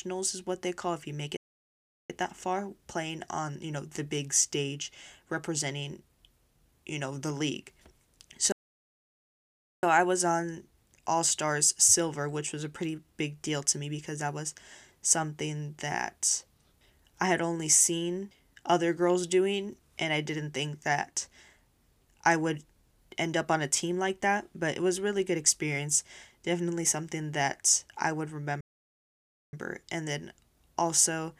is what they call if you make it that far, playing on you know the big stage, representing, you know the league. So I was on all Stars silver, which was a pretty big deal to me because that was something that I had only seen other girls doing, and I didn't think that I would end up on a team like that. But it was really good experience, definitely something that I would remember. And then also,